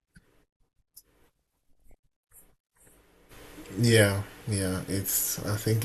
Yeah, yeah. It's I think